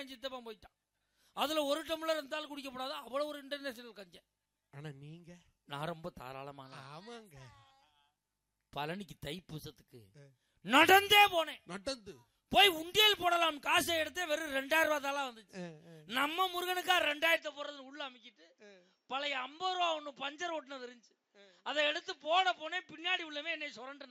என் சித்தப்பா போயிட்டான் அதுல ஒரு டம்ளர் இருந்தாலும் கூடாது அவ்வளவு ஒரு இன்டர்நேஷனல் கஞ்சன் ஆனா நீங்க நான் ரொம்ப தாராளமான ஆமாங்க பழனிக்கு தைப்பூசத்துக்கு நடந்தே போனேன் நடந்து போய் உண்டியல் போடலாம் காசை எடுத்து வெறும் ரெண்டாயிரம் ரூபா தலா வந்துச்சு நம்ம முருகனுக்கா ரெண்டாயிரத்தை போடுறது உள்ள அமைக்கிட்டு பழைய ஐம்பது ரூபா ஒன்று பஞ்சர் ஓட்டுனது இருந்துச்சு அதை எடுத்து போட போனேன் பின்னாடி உள்ளவே என்னை சுரண்டனா